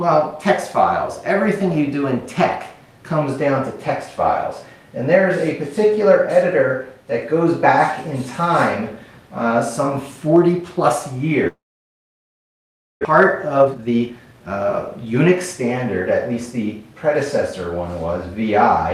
well, text files. Everything you do in tech comes down to text files. And there's a particular editor that goes back in time uh, some 40 plus years. part of the uh, Unix standard, at least the predecessor one was, VI.